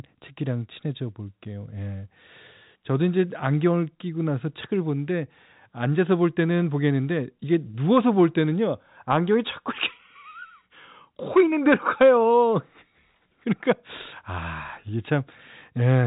책이랑 친해져 볼게요. 예. 저도 이제 안경을 끼고 나서 책을 본데 앉아서 볼 때는 보겠는데 이게 누워서 볼 때는요. 안경이 자꾸 이렇게 코 있는 대로 가요. 그러니까 아 이게 참예